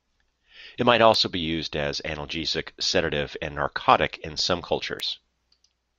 It might also be used as analgesic, sedative, and narcotic in some cultures.